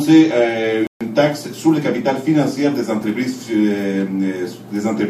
une taxe sur le capital financier des entreprises, des entreprises